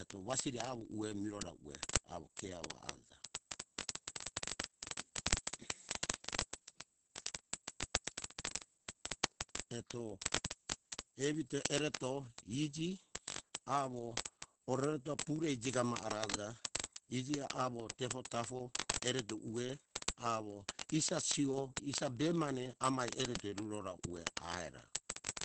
eto wasiri awo uwe mire rau uwe awo ke awa aja eto evito ereto iji awo orereto purei jigama arauja ijia awo tefo tafo ereto ue awo isa siwo isa be mane amai erete rurora uwe aera